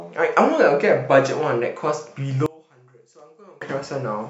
like I want to get a budget one that cost below hundred so I'm go to Carousell now